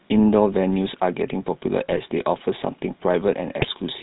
indoor venues are getting popular as they offer something private and exclusive